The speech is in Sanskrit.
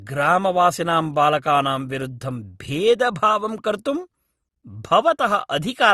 ग्रामवासिनां बालकानां विरुद्धं भेदभावं कर्तुं भवतः अधिकारः